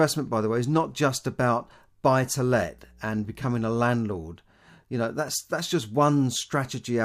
investment, by the way, is not just about buy to let and becoming a landlord. You know, that's that's just one strategy